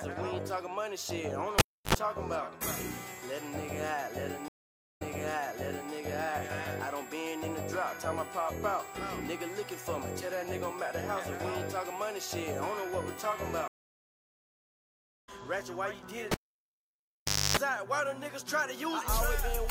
If we ain't talking money shit, I don't know talking about. Let a nigga out, let a nigga out. I don't been in the drop. time I pop out. Nigga looking for me, shit, that nigga, I'm out the house. and we ain't talking money shit, I don't know what we're talking about. Ratchet, why you did it out, why them niggas try to use me? I always been